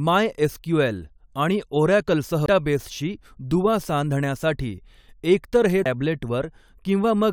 MySQL आणि ओरॅकलसह डेटाबेसशी दुवा सांधण्यासाठी एकतर हे टॅबलेटवर किंवा मग